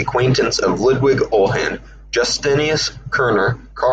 acquaintance of Ludwig Uhland, Justinus Kerner, Karl